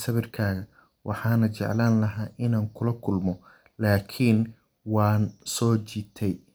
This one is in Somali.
sawirkaaga, waxaana jeclaan lahaa inaan kula kulmo, laakiin waan soo jiitay.